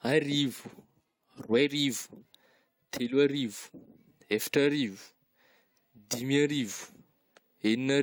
arivo, roerivo, telo arivo, efatra arivo, dimy arivo, enina